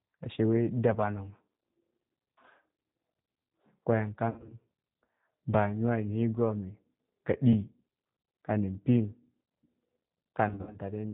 ka shewe daba nung kwen kang ban nwa nigomi kaɗi kani pim kan ɓan tan ti